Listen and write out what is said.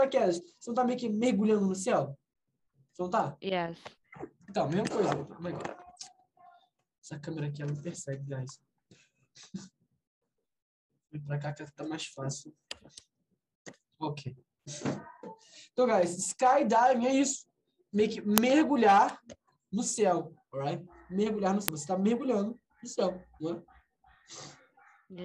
paraquedas, você não tá meio que mergulhando no céu? Você não tá? Yes. Então, mesma coisa. Essa câmera aqui, ela me persegue, guys. Vem pra cá que tá mais fácil. Ok. Então, guys, skydiving é isso. Meio que mergulhar no céu, alright? Mergulhar no céu. Você tá mergulhando céu, né? Meu